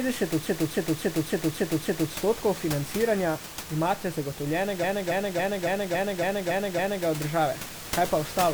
Petdeset odstotkov financiranja imate zagotovljenega od države, kaj pa ostalo?